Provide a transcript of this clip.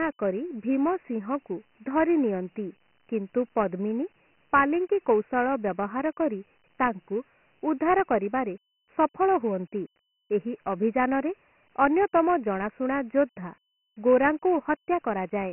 କରି ଭୀମସିଂହକୁ ଧରିନିଅନ୍ତି, କିନ୍ତୁ ପଦ୍ମିନୀ ପାଲିଙ୍କି କୌଶଳ ବ୍ୟବହାର କରି ତାଙ୍କୁ ଉଦ୍ଧାର କରିବାରେ ସଫଳ ହୁଅନ୍ତି ଏହି ଅଭିଯାନରେ ଅନ୍ୟତମ ଜଣାଶୁଣା ଯୋଦ୍ଧା ଗୋରାଙ୍କୁ ହତ୍ୟା କରାଯାଏ ।